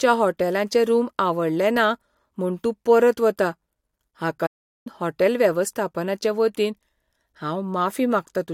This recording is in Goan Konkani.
हॉटेलाचें रूम आवडले ना म्हूण तूं परत वता, हाका हॉटेल वेवस्थापनाचे वतीन हांव माफी मागता